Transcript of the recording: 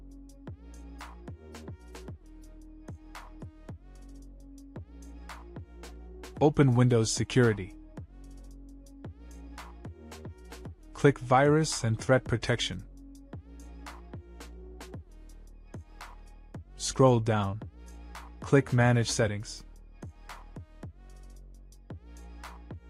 Open Windows Security. Click Virus and Threat Protection. Scroll down. Click Manage Settings.